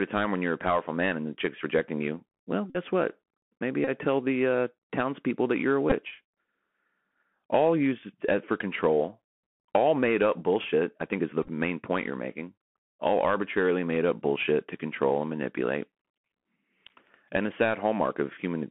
at a time when you're a powerful man and the chick's rejecting you, well, guess what? Maybe I tell the uh, townspeople that you're a witch. All used for control, all made up bullshit. I think is the main point you're making. All arbitrarily made up bullshit to control and manipulate, and a sad hallmark of human